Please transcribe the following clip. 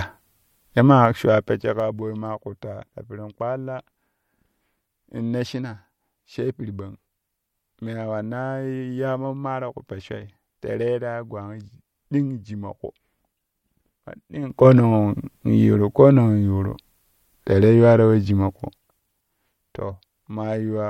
ye maa shuwa pessho ka ɓooi ma kuttaa ta pirin kpaalla in nesshina sai pirɓong me an wanna ya mo maaro ku pesshoi teerei ye ta ya gwangi ɗing jimoƙu ma ɗing koo non in yuuru koo nang in yuuru teerei yuwaro we jimoku to ma yuwa.